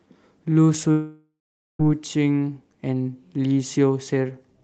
Lu Suitin Ho Chee and Lee Seow Ser